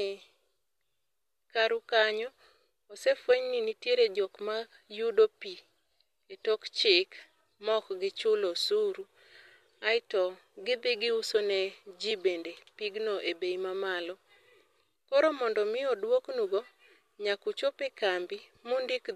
karu kanyo, osefweny ni nitiere jok ma yudo pi e tok chik, ma ok gichulo osuru. Aeto gidhi giuso ne ji bende pigno e bei ma malo. Koro mondo omi odwoknu go, nyaka uchop e kambi, ma undik